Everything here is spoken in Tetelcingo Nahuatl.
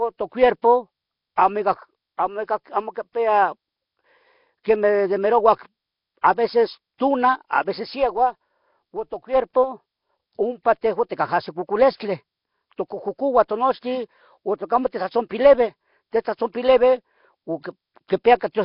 tocuerpo amo quipeya quemeh demerouac aveces tuna, aveces siegua uo tocuerpo ompa tejuan ticahahsih cocolistli. Tocohcocouah tinochtin uno tlacamo titzohtzonpeleuih, totzohtzonpilievih uan moniqui tiasqueh